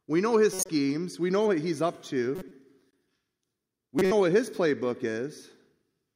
We know his schemes, we know what he's up to, we know what his playbook is,